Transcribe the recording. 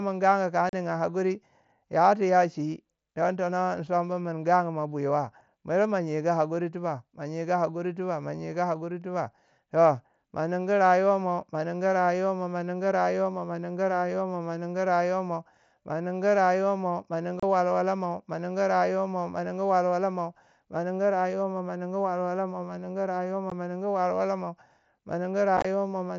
gangu. ka ma ninga hakuri. yati yachi digintono in sombu mun gangu mo buiwa. ma nyegu mer mo maningu hakuri tiba maningu hakuri tiba maningu hakuri tiba. Toh ma ningu rayuwa mo- ma ningu rayuwa mo- ma ningu rayuwa mo- ma ningu rayuwa mo- mo ningu rayuwa mo. mo ningu rayuwa mo. mo ningu walwala mo- ma ningu rayuwa mo, ma ningu walwala mo- mo ningu rayuwa mo. ma ningu rayuwa mo. ma ningu walwala mo- ma ningu rayuwa mo. ma